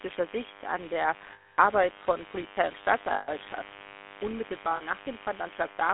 Sicht an der Arbeit von Polizei und Staatsanwaltschaft unmittelbar nach dem Brandanschlag